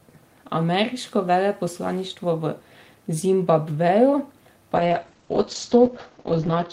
Ameriško veleposlaništvo v Zimbabveju pa je odstop označilo